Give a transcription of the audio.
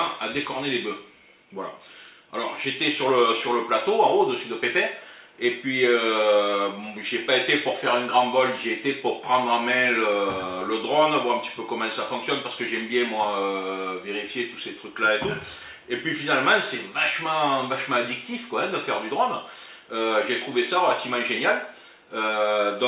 vent à décorner les bœufs. Voilà. Alors j'étais sur le, sur le plateau en haut, au-dessus de Pépé. Et puis, euh, j'ai pas été pour faire un grand bol, j'ai été pour prendre en main le, drone, voir un petit peu comment ça fonctionne, parce que j'aime bien, moi, euh, vérifier tous ces trucs-là et tout. Et puis, finalement, c'est vachement, vachement addictif, quoi, hein, de faire du drone. Euh, j'ai trouvé ça relativement génial. donc,